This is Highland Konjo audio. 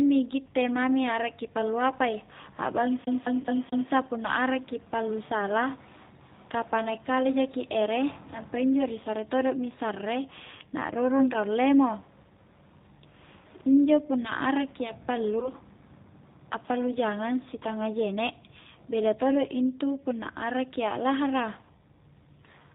mi gitte mami arakki pallu apai, a'bangsa, punna arakki pallu salai ka panaik kale jaki ere nampa injo ri sare todo'mi sarre na'rurung raung lemo injo punna a'rakki a'pallu-a'pallu jangang sitannga jene' beda todo intu punna arakki a'lahara